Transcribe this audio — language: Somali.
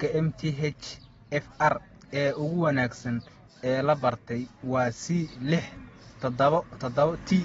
MTHFR ee ugu wanaagsan ee la bartay, waa C lix tadhawo tadhawo T.